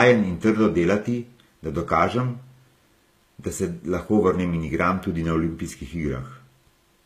in trdo delati, da dokažem, da se lahko vrnem in igram tudi na olimpijskih igrah.